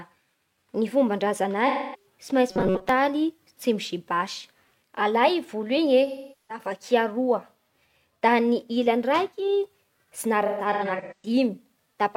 ny fomba-drazanay tsy manao taly tsimizibasy. Alay e volo igny e vakia roa, da ny ilany raiky zinarazara anaky dimy da